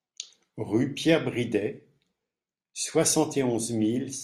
Rue Pierre Bridet, soixante et onze mille